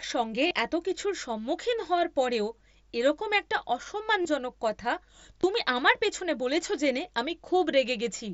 একসঙ্গে এত কিছুর সম্মুখীন হওয়ার পরেও এরকম একটা অসম্মানজনক কথা তুমি আমার পিছনে বলেছ জেনে আমি খুব রেগে গেছি।